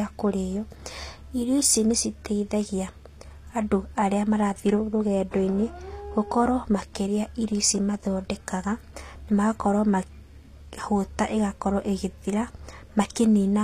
kũrĩa. Irio ici nĩciteithagia andũ arĩa marathiĩ rũgendoinĩ gũkorwo makĩrĩa irio ici mathondekaga, magakorwo makĩhũta ĩgakorwo ĩgĩthira, makĩnina